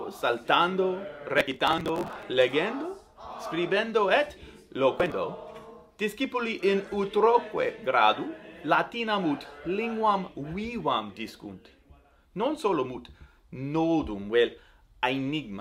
saltando, recitando, legendo, scribendo et loquendo, discipuli in utroque gradu latinam ut linguam vivam discunt non solo mut nodum vel enigma